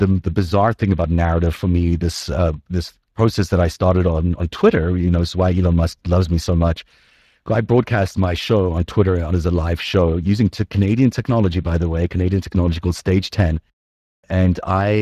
the, bizarre thing about Narativ for me. This uh, this process that I started on on Twitter. You know, is why Elon Musk loves me so much. I broadcast my show on Twitter as a live show using t- Canadian technology, by the way, Canadian technology called Stage 10. And I